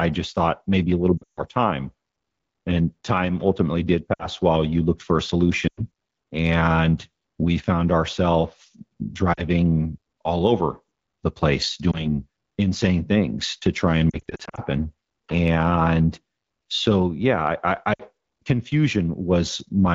I just thought maybe a little bit more time. And time ultimately did pass while you looked for a solution. And we found ourselves driving all over the place, doing insane things to try and make this happen. And so, yeah, I, I confusion was my